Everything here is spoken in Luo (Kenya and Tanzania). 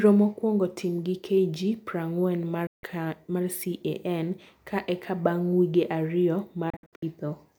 mokwongo tim gi KG prangwen mar CAN ka eka bang wige ariyo mar pitho.